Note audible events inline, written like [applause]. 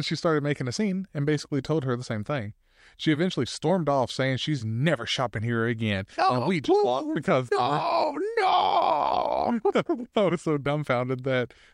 she started making a scene and basically told her the same thing. She eventually stormed off, saying she's never shopping here again. Oh, and we just oh, because oh no! [laughs] I was so dumbfounded that